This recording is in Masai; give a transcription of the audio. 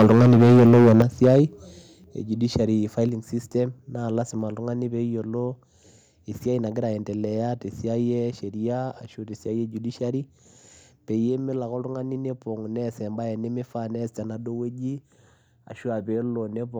oltung'ani pee eyiolou ena siaie judiciary filing system naa lasima oltung'ani pee eyiolo esiai nagira aiendelea te siai esheriaa ashu te esiai e judiciary peyie melo ake oltung'ani nepong' nees embaye nemifaa pee eas tenaduo wueji ashu aa pee elo nepong'